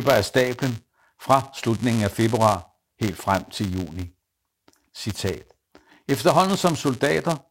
af stablen fra slutningen af februar helt frem til juni. Citat. Efterhånden som soldater,